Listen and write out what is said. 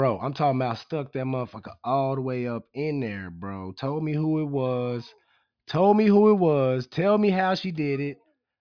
bro. I'm talking about stuck that motherfucker all the way up in there, bro. Told me who it was. Told me who it was. Tell me how she did it.